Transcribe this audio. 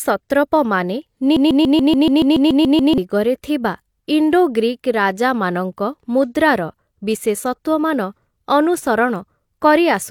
ସତ୍ରପମାନେ ଦିଗରେ ଥିବା ଇଣ୍ଡୋଗ୍ରୀକ୍ ରାଜାମାନଙ୍କ ମୁଦ୍ରାର ବିଶେଷତ୍ଵମାନ ଅନୁସରଣ କରିଆସୁଥିଲେ